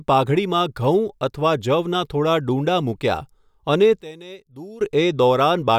પાઘડીમાં ઘઉં અથવા જવના થોડા ડૂંડાં મૂક્યા અને તેને દુર એ દૌરાન